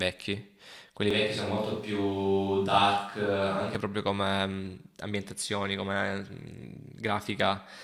vecchi. Quelli vecchi sono molto più dark, eh, anche proprio come mh, ambientazioni, come mh, grafica.